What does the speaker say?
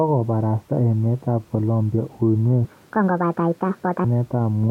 Kogobarasta emet ab Colombiauinwek kongobataita potaneet ab